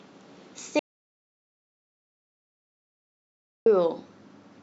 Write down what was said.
six zero